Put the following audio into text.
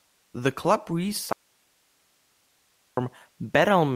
The club re-signed from Bethlehem